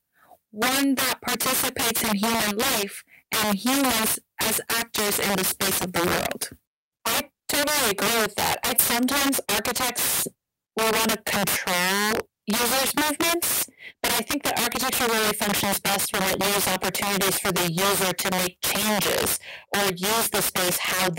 one that participates in human life and humans as actors in the space of the world. I totally agree with that. I sometimes architects, we want to control users' movements, but I think that architecture really functions best when it leaves opportunities for the user to make changes or use the space how